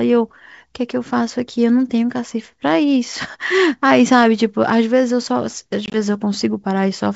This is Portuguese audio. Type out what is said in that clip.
e eu, o que é que eu faço aqui? Eu não tenho cacife pra isso. Aí, sabe, tipo, às vezes eu só, às vezes eu consigo parar e só